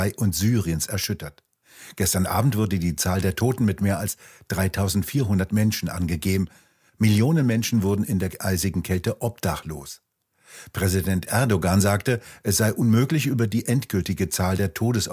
und Syriens erschüttert. Gestern Abend wurde die Zahl der Toten mit mehr als 3400 Menschen angegeben. Millionen Menschen wurden in der eisigen Kälte obdachlos. Präsident Erdogan sagte, es sei unmöglich, über die endgültige Zahl der Todesopfer